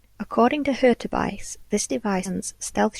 According to Hurtubise, this device hands, stealth